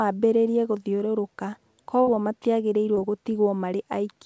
mambĩrĩrie gũthiũrũrũka, kwoguo matiagĩrĩiruo gũtigwo marĩ aiki.